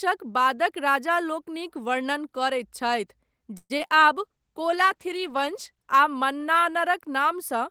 बादक राजालोकनिक वर्णन करैत छथि, जे आब कोलाथिरी वंश आ मन्नानरक नामसँ,